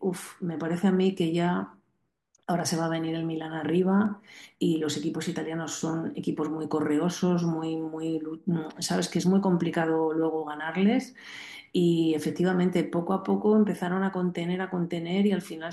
uff, me parece a mí que ya... Ahora se va a venir el Milán arriba y los equipos italianos son equipos muy correosos, muy, muy, lu- mm, sabes que es muy complicado luego ganarles. Y efectivamente, poco a poco empezaron a contener, a contener y al final